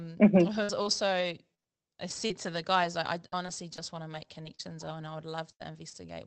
mm-hmm. I was also I said to the guys, I, I honestly just want to make connections, Oh, and I would love to investigate